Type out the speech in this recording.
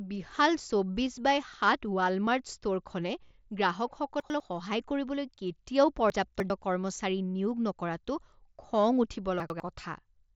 বিশাল চৌব্বিছ বাই সাত ৱালমাৰ্ট ষ্টোৰখনে গ্ৰাহকসকলক সহায় কৰিবলৈ কেতিয়াও পৰ্যাপ্ত কৰ্মচাৰী নিয়োগ নকৰাটো খং উঠিব লগা কথা।